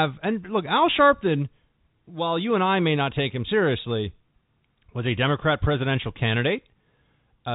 and look, Al Sharpton, while you and I may not take him seriously, was a Democrat presidential candidate,